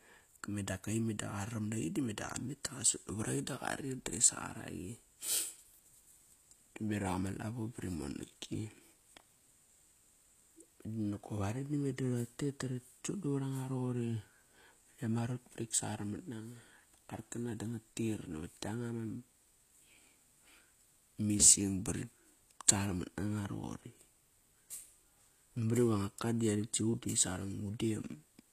Meda ak ka i qararam naqi da qametda qasut navar aqi da qarir da qa sangar aqi Bevak ama lavo bari monak ki bonokop are da meda ratet darit sut navar anga roqori. Mar i rit sangar mat nanga. Karkanga da ngatir navat kianga ma ising ba rit sangar mat nanga roqor. Mamar iva nga kar da yaret sivuk di qi sangar anga udem